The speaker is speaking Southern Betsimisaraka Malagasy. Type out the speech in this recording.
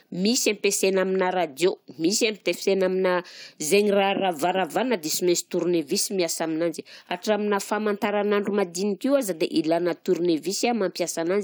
misy ampesaina aminà radio, misy ampiasaina aminà zegny raha ravaravana dia sy mainsy tournevis miasa aminanjy, hatraminà famantaranandro madinika io aza dia ilàna tournevis a mampiasa ananjy